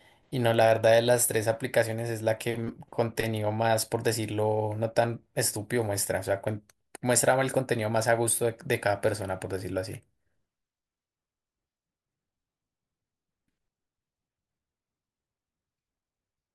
y no, la verdad de las tres aplicaciones es la que m- contenido más, por decirlo, no tan estúpido muestra, o sea, cuen- muestra el contenido más a gusto de, de cada persona, por decirlo así.